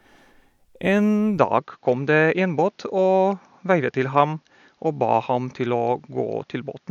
En dag kom det en båt og veivet til ham og ba ham til å gå til båten